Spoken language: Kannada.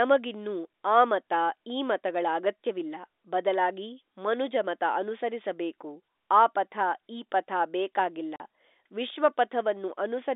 ನಮಗಿನ್ನು ಆ ಮತ ಈ ಮತಗಳ ಅಗತ್ಯವಿಲ್ಲ ಬದಲಾಗಿ ಮನುಜ ಮತ ಅನುಸರಿಸಬೇಕು ಆ ಪಥ ಈ ಪಥ ಬೇಕಾಗಿಲ್ಲ ವಿಶ್ವಪಥವನ್ನು